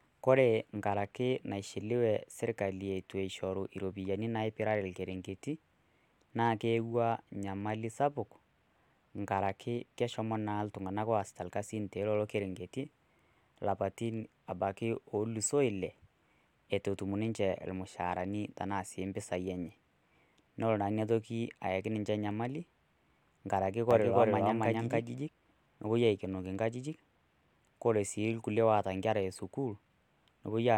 Kore inkaraki naishelewe serkali eitu eishoru iropiani naipirare ilkerenketi, naa keyauwa enyamali sapuk nkaraki keshomo naa lelo tung'ana oasita isiaitin te lelo kerenketi lapaitin obaiki oluusoo ile eitu etum naa ninche ilmusaarani tanaa sii impisai enye, nelo naaina toki ayaki ninche nyamali, nkaraki kore iloomanya inkajijik nepuoi aikenoki inkajijik, kore sii ilkulie oata inkera e sukuul nepuoi